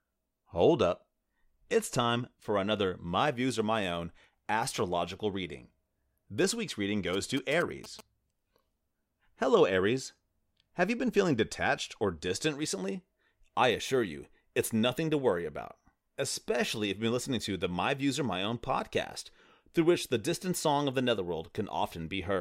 Hold up, it's time for another my views are my own astrological reading. This week's reading goes to Aries. Hello, Aries. Have you been feeling detached or distant recently? I assure you, it's nothing to worry about, especially if you've been listening to the My Views Are My Own podcast, through which the distant song of the Netherworld can often be heard.